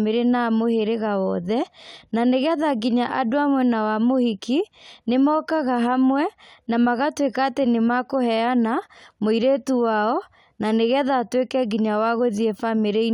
na a mũhĩrĩga wothe na nĩgetha ngĩnya andũ amwena wa mũhiki nĩmokaga hamwe na magatũĩka atĩ nĩmakũheana, mũirĩtũ wao na nĩgetha atũĩke nginya wa gũthiĩ bamĩrĩ